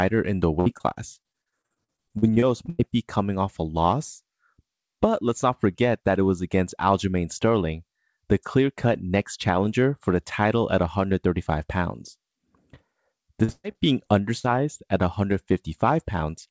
fighter in the weight class. Munoz might be coming off a loss, but let's not forget that it was against Aljamain Sterling, the clear cut next challenger for the title at 135 pounds. Despite being undersized at 155 pounds,